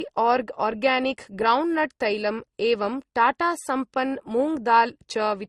Nutriorg organic groundnut तैलम् एवं टाटा सम्पन् मूङ्ग् दाल् च